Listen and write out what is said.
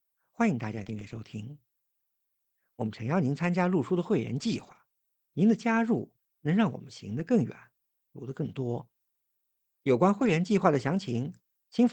欢迎大家订阅收听。我们诚邀您参加录书的会员计划。您的加入能让我们行得更远，读得更多。有关会员计划的详情。请